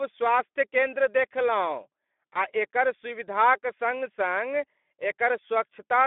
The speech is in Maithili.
स्वास्थ्य केन्द्र देखलहुँ आ एकर सुविधाक सङ्ग सङ्ग एकर स्वच्छतासँ